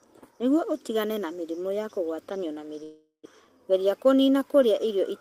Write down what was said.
Nĩguo ũtigane na mĩrimũ ya kũgwatanio na mĩrimũ, geria kũniina kũrĩa irio